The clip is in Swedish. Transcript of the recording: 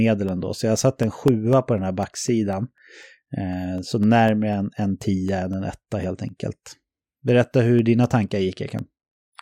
medel då. Så jag satt en sjua på den här backsidan. Eh, så närmare en, en tia än en etta helt enkelt. Berätta hur dina tankar gick, Eken.